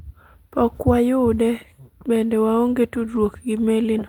pok wayude, bende waonge tudruok gi meli no